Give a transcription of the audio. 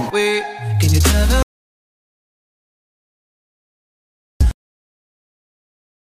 Can you turn